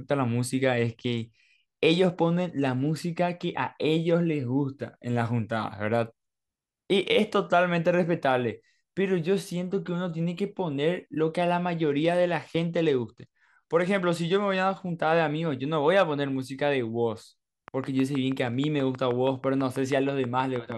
a la música es que ellos ponen la música que a ellos les gusta en las juntadas, ¿verdad? Y es totalmente respetable, pero yo siento que uno tiene que poner lo que a la mayoría de la gente le guste. Por ejemplo, si yo me voy a una juntada de amigos, yo no voy a poner música de Wos, porque yo sé bien que a mí me gusta Wos, pero no sé si a los demás les gusta.